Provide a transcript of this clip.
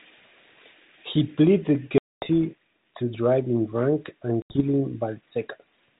He pleaded guilty to driving drunk and killing Balzekas.